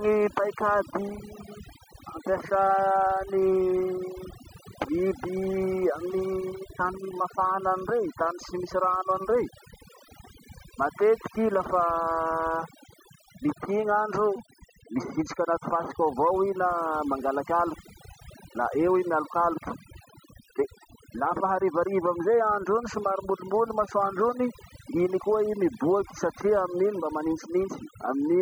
gny paikady ampiasa ny biby amy tany mafana any rey, tany tsy misy rano any rey. Matetiky lafa midi gn'andro, mizitsiky anaty fasiky ao avao i na mangalak'aloky, la eo i mialokaloky. Le lafa harivariva amizay andro iny somary molimoly masoandro iny, iny koa i miboaky satria amininy mba manitsinitsy,